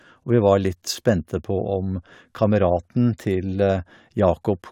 Og vi var litt spente på om kameraten til Jacob